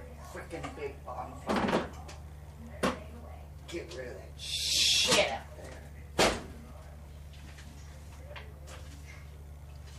freaking big bonfire. Get rid of that shit out there.